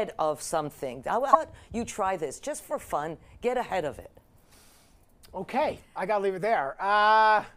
of something? How, about you try this just for fun? Get ahead of it. Okay, I got to leave it there. Uh